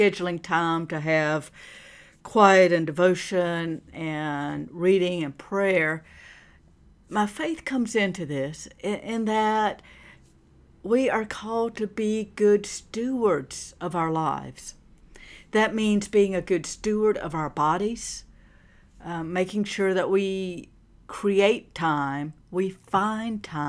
scheduling time to have quiet and devotion and reading and prayer, my faith comes into this in, in that we are called to be good stewards of our lives. That means being a good steward of our bodies, uh, making sure that we create time, we find